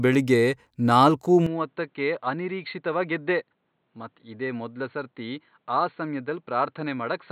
ಬೆಳಿಗ್ಗೆ ನಾಲ್ಕೂ ಮೂವತ್ತಕ್ಕೆ ಅನಿರೀಕ್ಷಿತವಾಗ್ ಎದ್ದೆ ಮತ್ ಇದೆ ಮೊದ್ಲ ಸರ್ತಿ ಆ ಸಮ್ಯದಲ್ ಪ್ರಾರ್ಥನೆ ಮಾಡಕ್